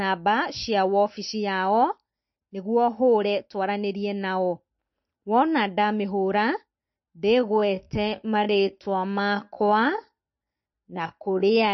namba cia wobici yao nĩguo hũre twaranĩrie nao. Wona ndamĩhũra ndĩgwete marĩtwa makwa, na kũrĩa